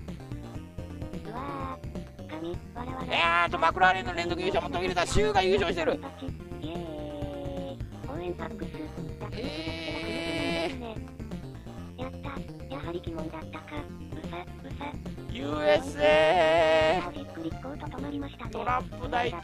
うわー神笑えーとマクラーレンの連続優勝も途切れたシューが優勝してるイー応援ファックスだえー、やったやはり鬼門だったかうさうさ USA トランプ大